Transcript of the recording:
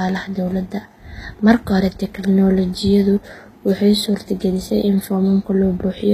shaqaalaha dowladda. Marka hore teknoolojiyadu waxay suurtagelisay in foomamka loo buuxiyo